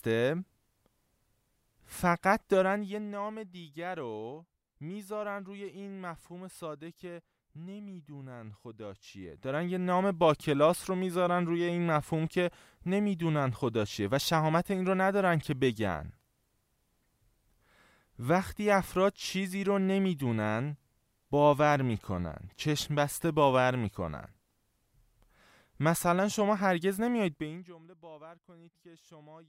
دسته فقط دارن یه نام دیگر رو میذارن روی این مفهوم ساده که نمیدونن خدا چیه دارن یه نام با کلاس رو میذارن روی این مفهوم که نمیدونن خدا چیه و شهامت این رو ندارن که بگن وقتی افراد چیزی رو نمیدونن باور میکنن چشم بسته باور میکنن مثلا شما هرگز نمیایید به این جمله باور کنید که شما